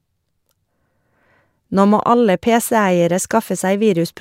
Nå må alle pc-eiere skaffe seg